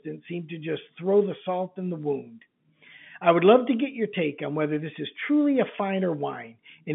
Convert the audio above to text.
seemed to just throw the salt in the wound. I would love to get your take on whether this is truly a fine or whine, and